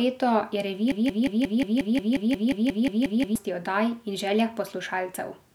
leto je revija poslušanosti oddaj in željah poslušalcev.